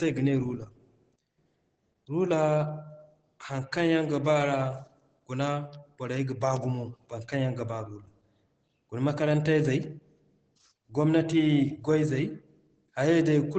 se i ga ne Rula. Rula, haŋ kaŋ yaŋ ga baa ra, guna borey ga baa gumo baŋ kaŋ yaŋ ga baa Rula. Guna: Makarantey zey, Gomnati goy zey, hayay day kulu